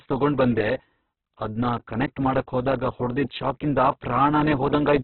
ತಗೊಂಡ್ಬಂದೆ, ಅದ್ನ ಕನೆಕ್ಟ್ ಮಾಡಕ್ ಹೋದಾಗ್ ಹೊಡ್ದಿದ್ ಷಾಕಿಂದ ಪ್ರಾಣನೇ ಹೋದಂಗಾಯ್ತು.